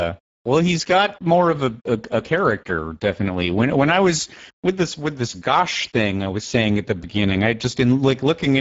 Well, he's got more of a, a, a, character, definitely. When when I was with this with this gosh thing, I was saying at the beginning, I just in like looking